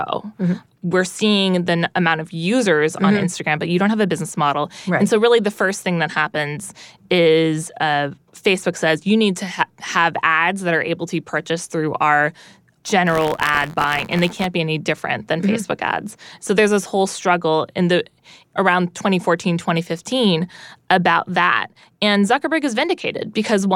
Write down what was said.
Mm-hmm. We're seeing the n- amount of users on mm-hmm. Instagram, but you don't have a business model. Right. And so, really, the first thing that happens is uh, Facebook says you need to ha- have ads that are able to be purchased through our general ad buying and they can't be any different than mm-hmm. Facebook ads. So there's this whole struggle in the around 2014, 2015 about that. And Zuckerberg is vindicated because